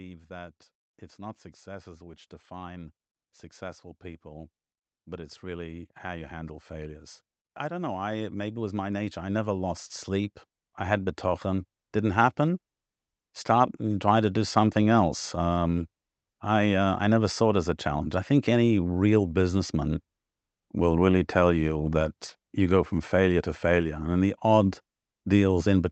believe that it's not successes which define successful people, but it's really how you handle failures. I don't know. I maybe it was my nature. I never lost sleep. I had betochen. Didn't happen. Start and try to do something else. Um, I uh, I never saw it as a challenge. I think any real businessman will really tell you that you go from failure to failure, and in the odd deals in